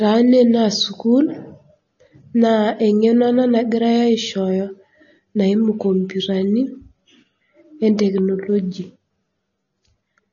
taa ene naa sukuul, naa eng'eno ena nagirai aishooyo naimu inko kompyutani o technology.